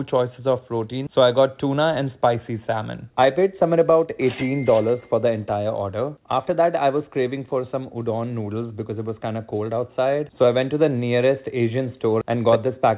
choices of protein. So I got tuna and spicy salmon. I paid somewhere about $18 for the entire order. After that, I was craving for some udon noodles because it was kind of cold outside. So I went to the nearest Asian store and got this packet